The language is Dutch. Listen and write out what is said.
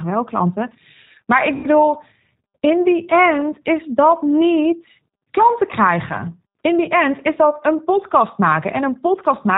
wel klanten. Maar ik bedoel, in the end is dat niet klanten krijgen. In die end is dat een podcast maken. En een podcast maken